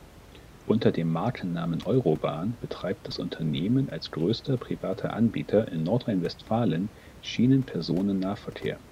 Unter dem Markennamen eurobahn betreibt das Unternehmen als größter privater Anbieter in Nordrhein-Westfalen Schienenpersonennahverkehr.